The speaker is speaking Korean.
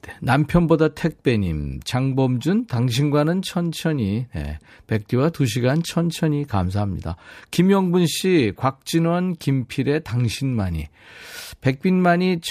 때. 남편보다 택배님, 장범준, 당신과는 천천히, 네, 백디와 두 시간 천천히 감사합니다. 김영분 씨, 곽진원, 김필의 당신만이. 백빈만이